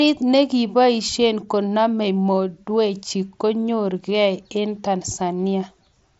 ne kiboisiei konamei Mo Dewji konyorkei eng Tanzania.